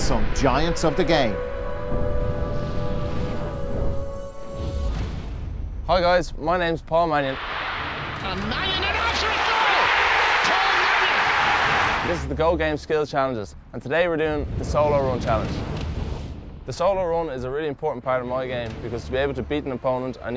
some giants of the game. Hi guys, my name's Paul Mannion. And Mannion and after a goal! Paul Mannion! This is the Go Games Skills Challenges, and today we're doing the Solo Run Challenge. The solo run is a really important part of my game because to be able to beat an opponent I